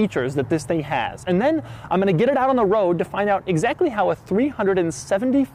features that this thing has. And then I'm gonna get it out on the road to find out exactly how a $375,000